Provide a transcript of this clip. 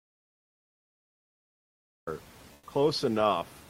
fleet, are close enough